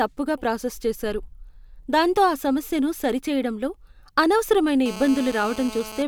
తప్పుగా ప్రాసెస్ చేసారు, దాంతో ఆ సమస్యను సరిచేయడంలో అనవసరమైన ఇబ్బందులు రావటం చూస్తే